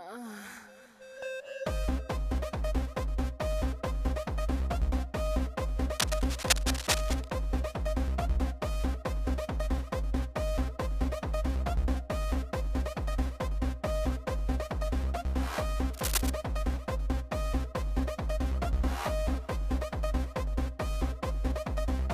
Uh.